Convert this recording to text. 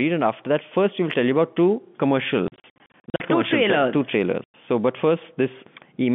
read. And after that, first, we will tell you about two commercials. Not two trailers. Sorry, two trailers. So, but first, this email